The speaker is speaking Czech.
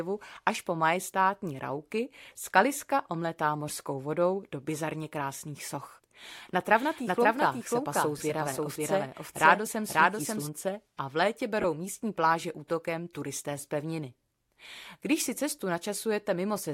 až po majestátní rauky, skaliska omletá mořskou vodou do bizarně krásných soch. Na travnatých loukách se pasou zvědavé ovce, rádo sem svítí slunce a v létě berou místní pláže útokem turisté z pevniny. Když si cestu načasujete mimo